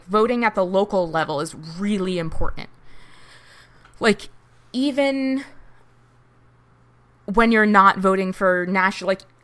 voting at the local level is really important. Like even when you're not voting for national, like